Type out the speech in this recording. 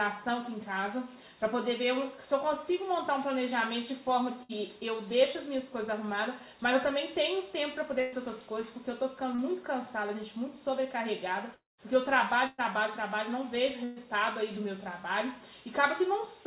organização aqui em casa para poder ver se eu consigo montar um planejamento de forma que eu deixo as minhas coisas arrumadas, mas eu também tenho tempo para poder fazer outras coisas, porque eu estou ficando muito cansada, gente, muito sobrecarregada, porque eu trabalho, trabalho, trabalho, não vejo resultado aí do meu trabalho, e acaba que não